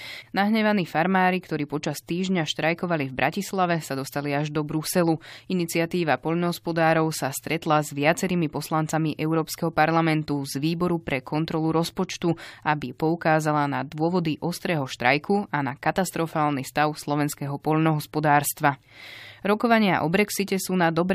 Nahnevaní farmári, ktorí počas týždňa štrajkovali v Bratislave, sa dostali až do Bruselu. Iniciatíva poľnohospodárov sa stretla s viacerými poslancami Európskeho parlamentu z výboru pre kontrolu rozpočtu, aby poukázala na dôvody ostrého štrajku a na katastrofálny stav slovenského poľnohospodárstva vlastníctva. Rokovania o Brexite sú na dobrej